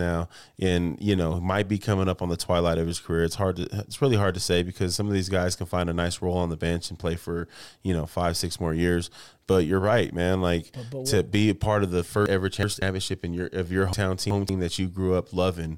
now, and you know might be coming up on the twilight of his career. It's hard to, it's really hard to say because some of these guys can find a nice role on the bench and play for you know five, six more years. But you're right, man. Like but, but to be a part of the first ever championship in your of your hometown team that you grew up loving